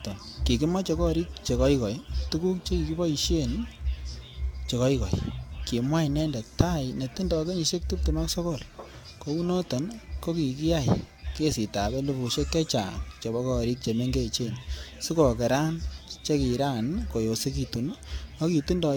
kikimoche gorik che koikoi, tuguk chekiboishien chekoikoi,"Kimwa inendet Thai netindoi kenyisiek tibtem ak sogol, kounoton kokiyai kesitab elifusiek chechang chebo gorik che mengechen sikokeran chekiran koyosekitun ak kitindoi